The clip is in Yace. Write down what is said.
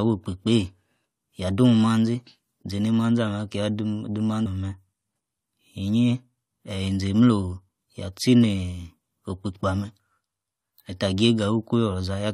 wokpi-kpeiyi yah dun manzi, sini manzi ah-meh, kia dun-dun-manzi ah-meh-meh, inyi, eyi-zeimloh, yah-tchi niii, okpi-kpi ah meh, ettah giega ah-wiii ikwo-wuii oloza, yah-ki